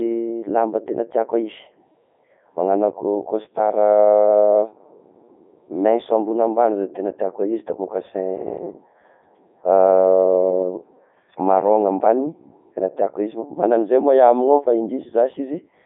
lamba tegna tiako aisy, magnano akoa costard mainso ambony ambany zagny tegna tiako a izy da môkasin marron ny ambagniny, ny ahitako izy magna an'izay ma iaho amignao fa indrisy zashy izy,